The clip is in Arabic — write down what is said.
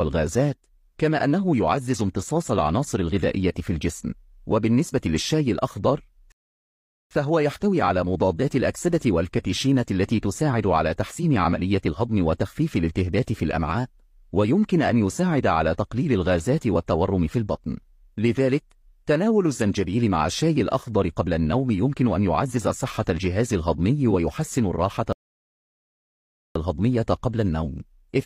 والغازات كما أنه يعزز امتصاص العناصر الغذائية في الجسم وبالنسبة للشاي الأخضر فهو يحتوي على مضادات الأكسدة والكاتيشينة التي تساعد على تحسين عملية الهضم وتخفيف الالتهابات في الأمعاء ويمكن أن يساعد على تقليل الغازات والتورم في البطن لذلك تناول الزنجبيل مع الشاي الأخضر قبل النوم يمكن أن يعزز صحة الجهاز الهضمي ويحسن الراحة الهضمية قبل النوم.